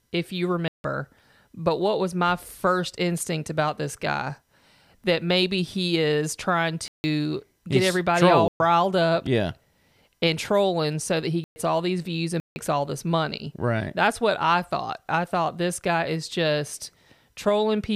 if you remember, but what was my first instinct about this guy? That maybe he is trying to get He's everybody trolling. all riled up Yeah. and trolling so that he gets all these views and makes all this money. Right. That's what I thought. I thought this guy is just trolling